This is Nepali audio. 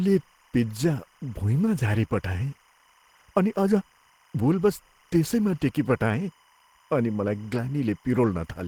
मैले पिज्जा भुइँमा झारीपठाएँ अनि अझ भुलवश् त्यसैमा टेकिपठाएँ अनि मलाई ग्लानीले पिरोल्न थाल्यो।